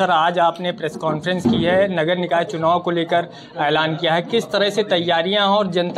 sir आज आपने press conference की है नगर निकाय चुनाव को लेकर ऐलान किया है किस तरह से तैयारियां और जनता